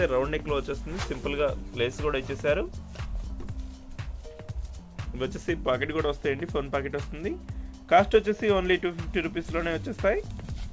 round నెక్లో వచ్చేస్తుంది సింపుల్గా ప్లేస్ కూడా ఇచ్చేసారు ఇవి వచ్చేసి పాకెట్ కూడా వస్తాయండి ఫోన్ పాకెట్ వస్తుంది కాస్ట్ వచ్చేసి ఓన్లీ టూ ఫిఫ్టీ రూపీస్లోనే వచ్చేస్తాయి